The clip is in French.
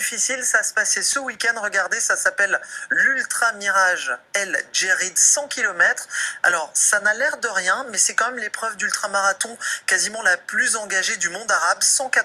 difficile. Ça se passait ce week-end. Regardez, ça s'appelle l'Ultra Mirage El Jerid 100 km. Alors, ça n'a l'air de rien, mais c'est quand même l'épreuve d'ultra-marathon quasiment la plus engagée du monde arabe. 180